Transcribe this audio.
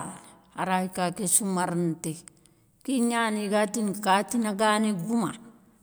arayi ka ké sou marana téyi ké gnani i gatini kati nagani gouma